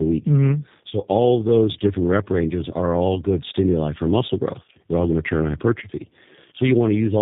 the week. Mm-hmm. So all those different rep ranges are all good stimuli for muscle growth. They're all going to turn on hypertrophy. So you want to use